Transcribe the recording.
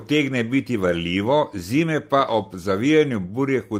utegne biti varljivo, zime pa ob zavijanju burje